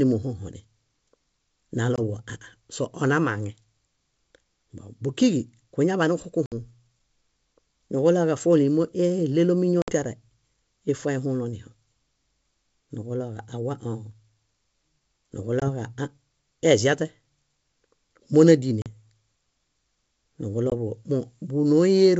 Mínimuhohone. Naɭoḃuġo ã ãa sionamaŋe. Búkiġi kuñaḃaniġuxukuhũu. Niġuɭoġa fólimo éɭelomiñoo tiare íi foehũloniho. Niġuɭoġa awa? Õo. Niġuɭoġa ã, eziaźe mónadine. Niġuɭoḃuġo móḃunoi